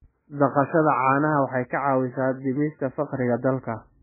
Dhaqashada caanaha waxay ka caawisaa dhimista faqriga dalka.